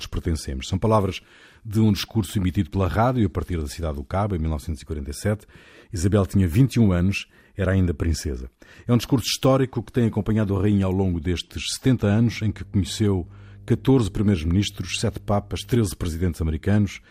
pertencemos. São palavras de um discurso emitido pela rádio a partir da cidade do Cabo, em 1947. Isabel tinha 21 anos, era ainda princesa. É um discurso histórico que tem acompanhado a rainha ao longo destes 70 anos, em que conheceu 14 primeiros-ministros, 7 papas, 13 presidentes americanos,